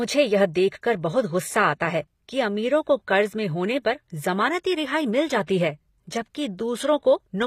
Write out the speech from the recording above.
मुझे यह देखकर बहुत गुस्सा आता है कि अमीरों को कर्ज में होने पर जमानती रिहाई मिल जाती है जबकि दूसरों को